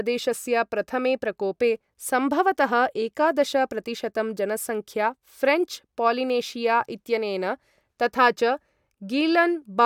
प्रदेशस्य प्रथमे प्रकोपे, सम्भवतः एकादश प्रतिशतम् जनसङ्ख्या फ्रेंच् पोलिनेशिया इत्यनेन तथा च गीलन्